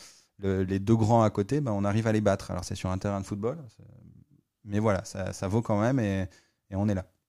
les deux grands à côté, bah, on arrive à les battre. Alors c'est sur un terrain de football, mais voilà, ça, vaut quand même et, on est